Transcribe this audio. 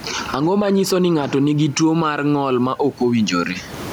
Ang’o ma nyiso ni ng’ato nigi tuwo mar ng’ol ma ok owinjore?